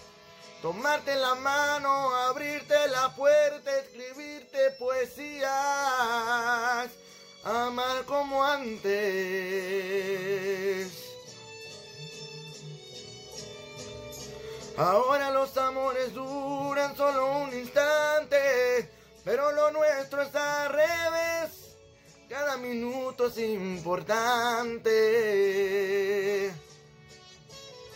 tomarte la mano, abrirte la puerta, escribirte poesías, amar como antes. Ahora los amores duran solo un instante, pero lo nuestro es al revés. Cada minuto es importante